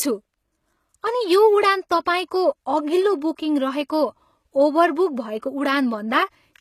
छु अनि यो उडान तपाईँको अघिल्लो बुकिङ रहेको ओभरबुक भएको उडानभन्दा